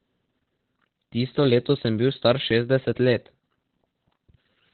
Tisto leto sem bil star šestdeset let.